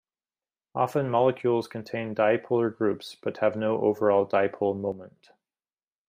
Often molecules contain dipolar groups, but have no overall dipole moment.